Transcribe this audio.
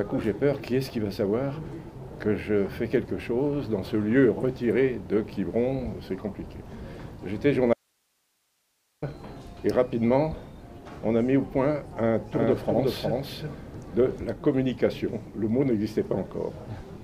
à coup, j'ai peur, qui est-ce qui va savoir que je fais quelque chose dans ce lieu retiré de Quiberon C'est compliqué. J'étais journaliste et rapidement, on a mis au point un tour de France de la communication. Le mot n'existait pas encore.